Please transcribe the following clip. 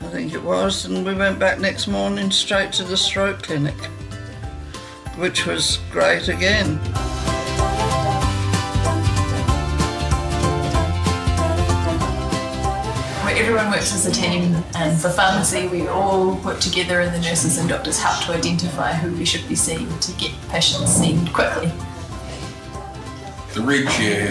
I think it was, and we went back next morning straight to the stroke clinic, which was great again. everyone works as a team, and for pharmacy, we all work together, and the nurses and doctors help to identify who we should be seeing to get patients seen quickly. The Red Chair